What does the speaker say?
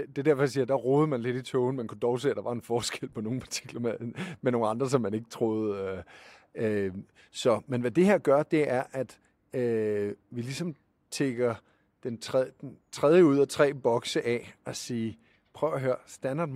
det er derfor, jeg siger, at der rodede man lidt i togen. Man kunne dog se, at der var en forskel på nogle partikler med, med nogle andre, som man ikke troede. Øh, øh, så, men hvad det her gør, det er, at øh, vi ligesom tækker den, tredje, den tredje ud af tre bokse af og sige, prøv at høre, standardmodellen